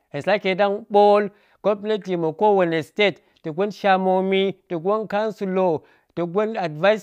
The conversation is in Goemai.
sake ɓool gwopneti mmuk ko wane state nda̱ gwer chairmomy nda̱ gwen concillor nda̱ gwen advisers